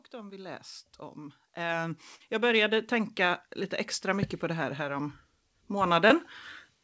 de vi läst om. Eh, jag började tänka lite extra mycket på det här här om månaden.